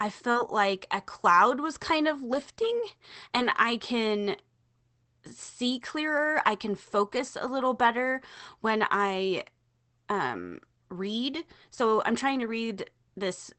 I felt like a cloud was kind of lifting and I can see clearer. I can focus a little better when I um, read. So I'm trying to read this